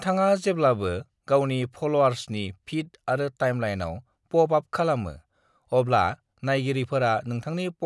नोंथांआ जेब्लाबो गावनि फल'आर्सनि फीड आरो टाइमलाइनाव पॉप अप खालामो, अब्ला नायगिरिफोरा नोंथांनि